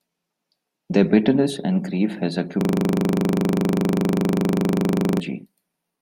Their bitterness and grief has accumulated energy.